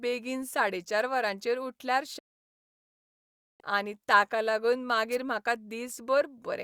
बेगीन साडे चार वरांचेर उठल्यार आनी ताका लागून मागीर म्हाका दिसभर